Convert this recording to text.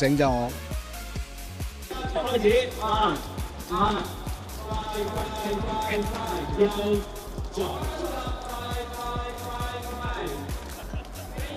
绳咋我。啊啊